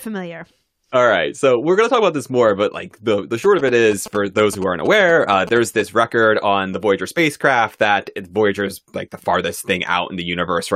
familiar. All right, so we're going to talk about this more, but like the the short of it is, for those who aren't aware, uh, there's this record on the Voyager spacecraft that Voyager's like the farthest thing out in the universe